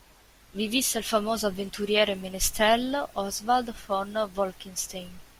Vi visse il famoso avventuriero e menestrello Oswald von Wolkenstein.